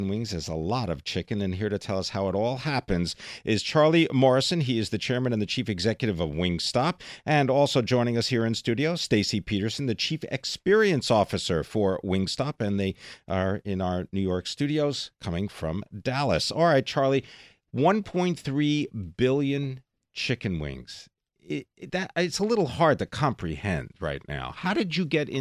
wings is a lot of chicken. And here to tell us how it all happens is Charlie Morrison. He is the chairman and the chief executive of Wingstop. And also joining us here in studio, Stacy Peterson, the chief experience officer for Wingstop. And they are in our New York studios coming from Dallas. All right, Charlie, 1.3 billion chicken wings it, that it's a little hard to comprehend right now. How did you get